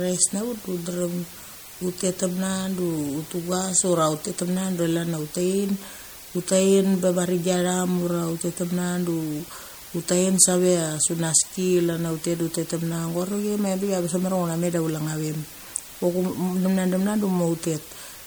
thaes nacha ut du drem ut tet temnacha du ut tugas ura ut tet temnacha da chlan ia ut taen, ut taen pe va renggi atham ura ut tet tamnacha du ut taen save cha sunaski chlan ia ut taen save cha sunaski chlan ia ut tet du tet tamnacha gurovem a vem bik abes mamar a ngu nechment du chule necha vem. Kok ut mo demna, demna de utmo ut tet